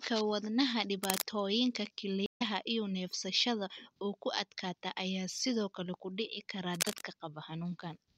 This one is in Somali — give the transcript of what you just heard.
wadnaha, dhibaatooyinka kelyaha, iyo neefsashada oo ku adkaata ayaa sidoo kale ku dhici kara dadka qaba xanuunkaan.